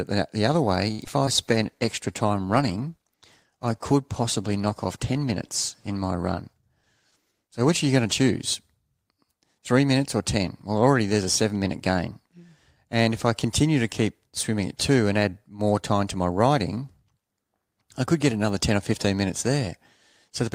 it the, the other way. If I spent extra time running, I could possibly knock off 10 minutes in my run. So which are you going to choose? three minutes or 10? Well, already there's a seven minute gain. Mm. And if I continue to keep swimming at two and add more time to my riding, I could get another 10 or 15 minutes there. So the